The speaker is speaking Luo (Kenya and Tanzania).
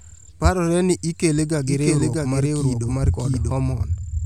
Parore ni ikele ga gi riuruok mar kido, kod homon